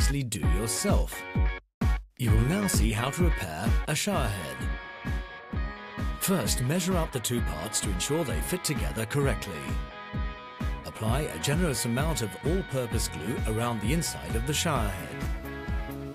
easily do yourself. You will now see how to repair a shower head. First, measure up the two parts to ensure they fit together correctly. Apply a generous amount of all-purpose glue around the inside of the shower head.